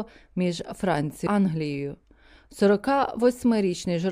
між Францією Англією. 48-річний